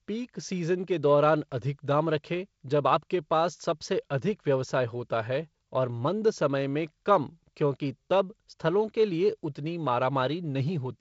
Peak season के दौरान अधिक दाम रखे, जब आपके पास सबसे अधिक व्यवसाय होता है, और मंद समय में कम क्योंकि तब स्थलों के लिए उतनी मारा मारी नहीं होती।